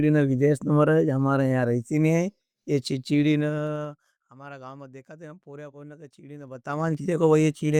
विदेस नमर है, हमारे यार रहती नहीं है। ये चिलीन, हमारा गाओं में देखाते हैं, हम पोर्या कोई नका चिलीन बतावाँ, किजे को वह ये चिलीन